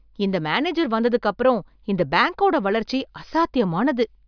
இந்த மேனேஜர் வந்ததுக்கு அப்புறம் இந்த பேங்கோட வளர்ச்சி அசாத்தியமானது!